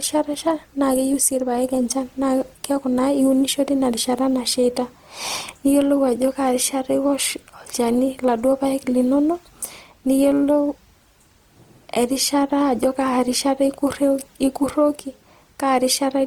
rishata esha naa keyiu sii irpaek enchan naa keeku naa iunisho teina rishata nasheita. Niyiolou ajo kaa rishata iwosh olchani kulo paek linonok, niyiolou erishata ajo kaa rishata ekureoki, kaa rishata